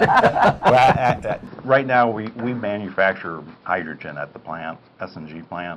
well, Right now, we, we manufacture hydrogen at the plant, SNG plant,